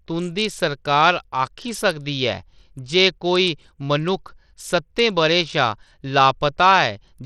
तुंʼदी सरकार आखी सकदी ऐ जे जे कोई मनुक्ख सʼत्तें बʼरें शा लापता ऐ